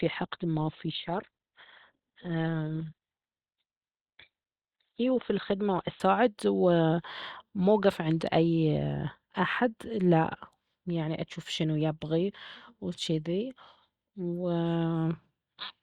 حقد مافي شر همم ايه في الخدمة واساعد ايه مااوقف عند اي احد الا يعني اجوف شنو يبغي وجذي واممم